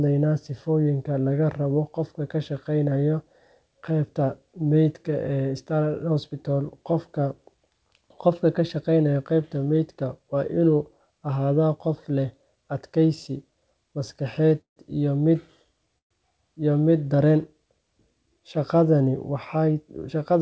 hadlaynaa sifooyinka laga rabo qof ka shaqeynaya qeybta meydka ee Star Hospital. Qofka ka shaqeynaya qeybta meydka waa inuu ahaadaa qof leh adkaysi maskaxeed iyo mid dareen. Shaqadani